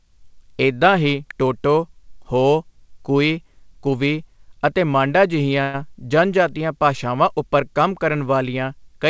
ਏਦਾਂ ਹੀ ਟੋਟੋ, ਹੋ, ਕੁਈ, ਕੁਵੀ ਅਤੇ ਮਾਂਡਾ ਜਿਹੀਆਂ ਜਨਜਾਤੀਆਂ ਭਾਸ਼ਾਵਾਂ ਉੱਪਰ ਕੰਮ ਕਰਨ ਵਾਲੀਆਂ ਕਈ